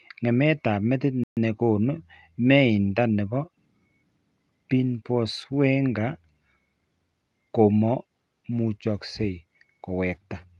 Ng'emetap metit ne konu myenta ne po Binswanger komo muchokse kewekta.